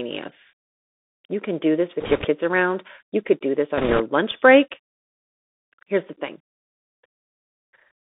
spontaneous. You can do this with your kids around. You could do this on your lunch break. Here's the thing